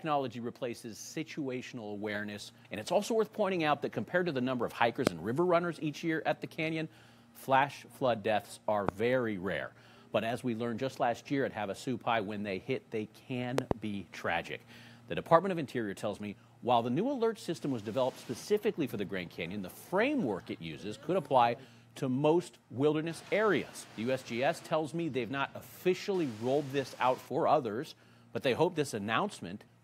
technology replaces situational awareness. And it's also worth pointing out that compared to the number of hikers and river runners each year at the canyon, Flash flood deaths are very rare. But as we learned just last year at Havasupai, when they hit, they can be tragic. The Department of Interior tells me while the new alert system was developed specifically for the Grand Canyon, the framework it uses could apply to most wilderness areas. The USGS tells me they've not officially rolled this out for others, but they hope this announcement